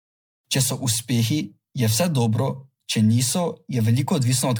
Če so uspehi, je vse dobro, če niso, je veliko odvisno